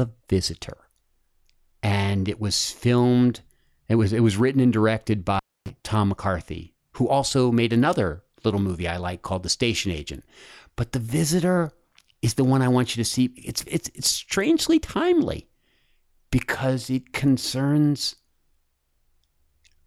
The Visitor. And it was filmed, it was, it was written and directed by Tom McCarthy, who also made another little movie I like called The Station Agent. But The Visitor is the one I want you to see. It's, it's, it's strangely timely because it concerns